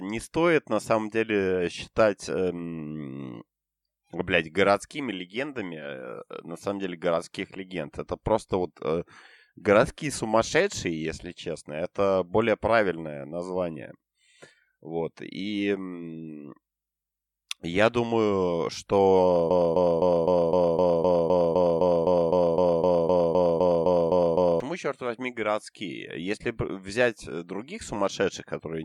не стоит на самом деле считать, э, блядь, городскими легендами, э, э, на самом деле городских легенд, это просто вот э, городские сумасшедшие, если честно, это более правильное название, вот, и э, я думаю, что Почему, черт возьми, городские? Если взять э, других сумасшедших, которые